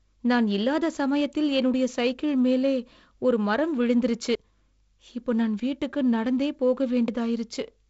நான் இல்லாத சமயத்தில என்னுடைய சைக்கிள் மேலே ஒரு மரம் விழுந்திருச்சு. இப்ப நான் வீட்டுக்கு நடந்தே போக வேண்டியதாயிருச்சு.